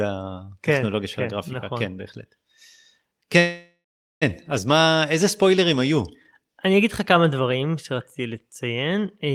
והטכנולוגיה כן, של כן, הגרפיקה, נכון. כן, בהחלט. כן, אז מה, איזה ספוילרים היו? אני אגיד לך כמה דברים שרציתי לציין. אה,